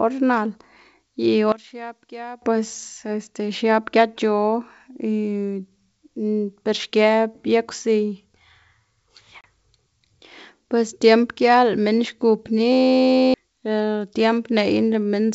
or nal y or xiab gia pues este xiab giac̲h̲o y ber xkë bië gwziy. pues tiemb gia lëꞌ minn xgu pni tiemb neꞌyna lëꞌ minn